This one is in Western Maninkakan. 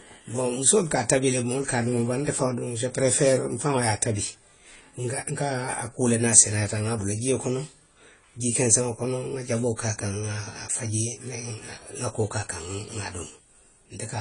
Nboŋ musoolu ka a tabi le moolu ka a domo, bari nte faŋo duŋ se perefeeri nfaŋo ye a tabi. Nka, nka. a kuu le niŋ a seneyaata, nŋa bula jio kono, jii keseŋo kono, nŋa jaboo ke a kaŋ, nŋa a faji nŋa koo ke a kaŋ, nŋa, nŋa a domo. Nte ka.